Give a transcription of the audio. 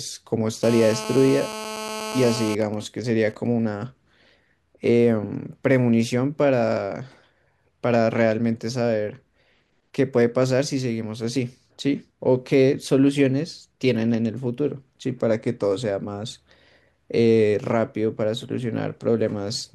pues cómo estaría destruida y así digamos que sería como una eh, premonición para, para realmente saber qué puede pasar si seguimos así, ¿sí? O qué soluciones tienen en el futuro, ¿sí? Para que todo sea más eh, rápido para solucionar problemas